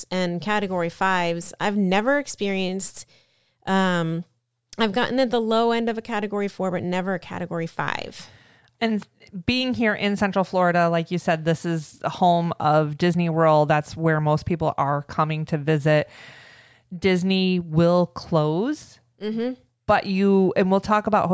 And category 5s, I've never experienced um I've gotten at the low end of a category 4 but never a category 5. And being here in Central Florida, like you said, this is home of Disney World. That's where most people are coming to visit. Disney will close. Mm-hmm. But you, and we'll talk about